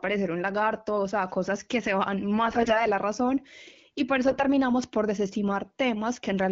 parecer un lagarto, o sea, cosas que se van más allá de la razón y por eso terminamos por desestimar temas que en